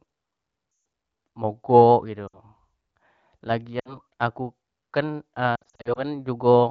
mogok gitu lagian aku kan sayo kan jugo